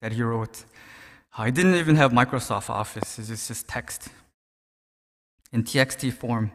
that he wrote. Uh, he didn't even have Microsoft Office, it's just text in TXT form.